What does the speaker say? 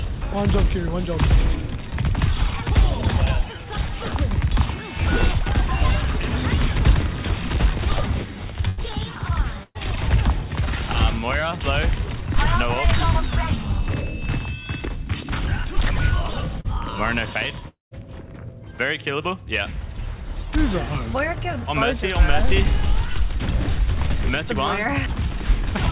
Uh, one job, Kiri, one job. Moira, low. No ult. Moira, no fade. Very killable, yeah. Who's at home? Moira killed On Mercy, on Mercy. Mercy one.